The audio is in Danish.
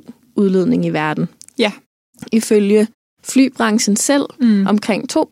CO2-udledning i verden. Ja. Ifølge flybranchen selv mm. omkring 2